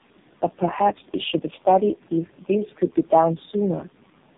but perhaps IT should be studied if this could be done sooner